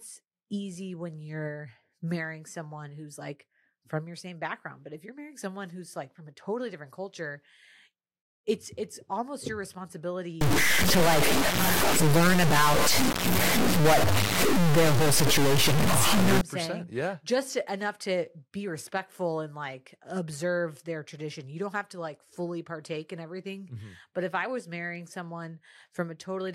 it's easy when you're marrying someone who's like from your same background, but if you're marrying someone who's like from a totally different culture, it's it's almost your responsibility to like learn about what their whole situation is. 100%, you know what I'm saying? Yeah. Just enough to be respectful and like observe their tradition. You don't have to like fully partake in everything. Mm-hmm. But if I was marrying someone from a totally